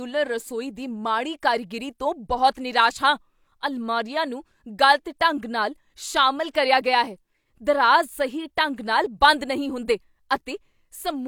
ਰਸੋਈ ਦੀ ਮਾੜੀ ਕਾਰੀਗਰੀ ਤੋਂ ਬਹੁਤ ਨਿਰਾਸ਼ ਹਾਂ। ਅਲਮਾਰੀਆਂ ਨੂੰ ਗਲਤ ਢੰਗ ਨਾਲ ਸ਼ਾਮਿਲ ਕਰਿਆ ਗਿਆ ਹੈ, ਦਰਾਜ਼ ਸਹੀ ਢੰਗ ਨਾਲ ਬੰਦ ਨਹੀਂ ਹੁੰਦੇ, ਅਤੇ